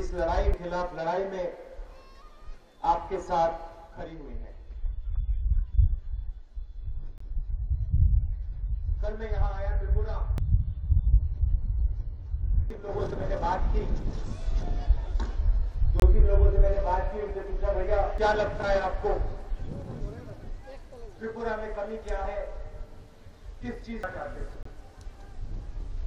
इस लड़ाई खिलाफ लड़ाई में आपके साथ खड़ी हुई है कल मैं यहाँ आया त्रिपुरा तीन लोगों से मैंने बात की दो तीन लोगों से मैंने बात की उनसे पूछा भैया क्या लगता है आपको त्रिपुरा में कमी क्या है किस चीज चाहते हैं